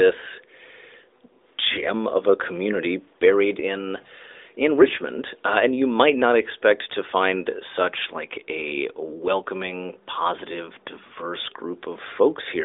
this gem of a community buried in in Richmond, uh, and you might not expect to find such like a welcoming, positive, diverse group of folks here.